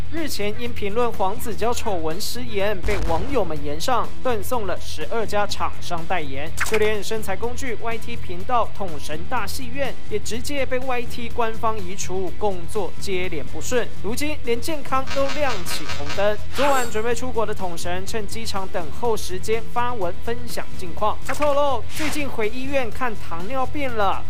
日前因评论黄子佼丑闻失言，被网友们言上，断送了十二家厂商代言，就连身材工具 YT 频道统神大戏院也直接被 YT 官方移除，工作接连不顺，如今连健康都亮起红灯。昨晚准备出国的统神，趁机场等候时间发文分享近况，他透露最近回医院看糖尿病了，